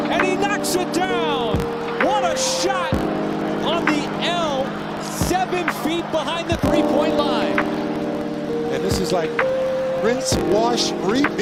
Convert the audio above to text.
and he knocks it down. What a shot on the L, seven feet behind the three-point line. And this is like rinse, wash, repeat.